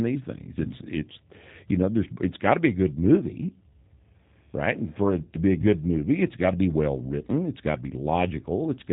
these things. It's it's you know, there's it's got to be a good movie, right? And for it to be a good movie, it's got to be well written. It's got to be logical. It's got